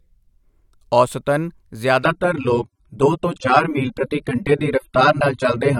ਔਸਤਨ, ਜ਼ਿਆਦਾਤਰ ਲੋਕ ਦੋ ਤੋਂ ਚਾਰ ਮੀਲ ਪ੍ਰਤੀ ਘੰਟੇ ਦੀ ਰਫ਼ਤਾਰ ਨਾਲ ਚਲਦੇ